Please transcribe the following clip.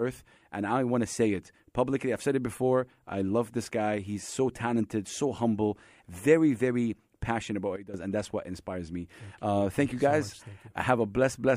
earth, and I want to say it publicly. I've said it before. I love this guy. He's so talented, so humble, very, very passionate about what he does, and that's what inspires me. Thank you, uh, thank you guys. So thank you. Have a blessed,